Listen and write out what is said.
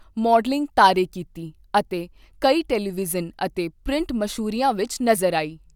Modelling ਤਾਰੇ ਕੀਤੀ ਅਤੇ ਕਈ ਟੈਲੀਵਿਜ਼ਨ ਅਤੇ ਪ੍ਰਿੰਟ ਮਸ਼ਹੂਰੀਆਂ ਵਿੱਚ ਨਜ਼ਰ ਆਈ।